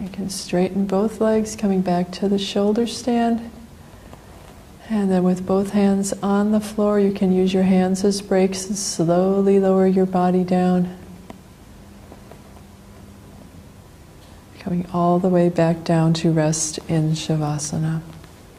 you can straighten both legs, coming back to the shoulder stand. And then with both hands on the floor, you can use your hands as brakes and slowly lower your body down. Coming all the way back down to rest in Shavasana.